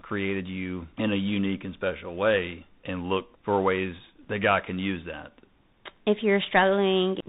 created you in a unique and special way and look for ways that God can use that if you're struggling,